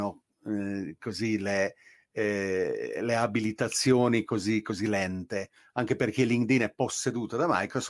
eh, così le, eh, le abilitazioni così, così, lente, anche perché LinkedIn è posseduto da Microsoft